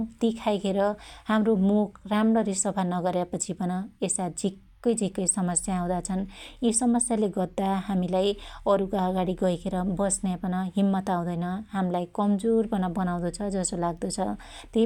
ती खाईखेर हाम्रो मुख राम्णणी सफा नगर्या पछी पन यसा झीक्कै झीक्कै समस्या आउदा छन् । यि समस्याले गद्दा हामीलाई अरुका अगाडी गैखेर बस्न्या पन हिम्मत आउदैन् । हाम्लाई कमजोर पन बनाउदो छ जसो लाग्दछ । त्यई